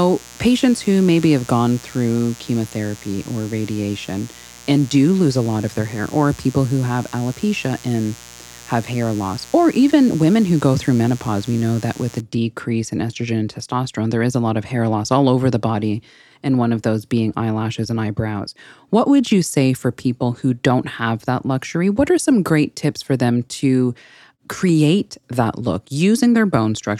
So, patients who maybe have gone through chemotherapy or radiation and do lose a lot of their hair, or people who have alopecia and have hair loss, or even women who go through menopause. We know that with the decrease in estrogen and testosterone, there is a lot of hair loss all over the body and one of those being eyelashes and eyebrows. What would you say for people who don't have that luxury? What are some great tips for them to create that look using their bone structure,